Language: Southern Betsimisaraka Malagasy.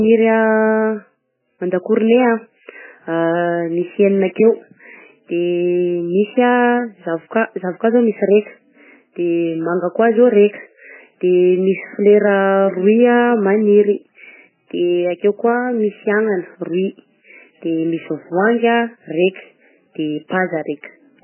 magniry an- an-dakoronay a: misy enina akeo, de misy a zavôka, zavôka zao misy raika, de manga koa zô raika, de misy flera roy a maniry de ake koa misy agnana roy de misy voangy a raika de paza raika.